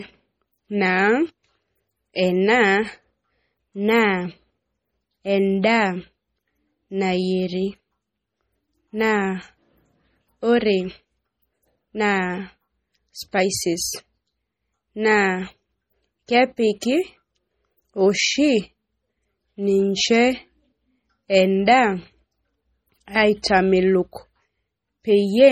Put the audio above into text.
naa ena naa endaa nayieri naa ore naa spices naakepiki oshi ninche endaa aitamelok peyie